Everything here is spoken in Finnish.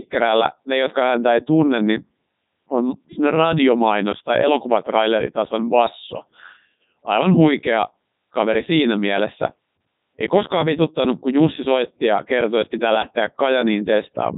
Kiikkerällä, ne jotka häntä ei tunne, niin on semmoinen radiomainos tai elokuvatraileritason basso. Aivan huikea kaveri siinä mielessä. Ei koskaan vituttanut, kun Jussi soitti ja kertoi, että pitää lähteä Kajaniin testaamaan,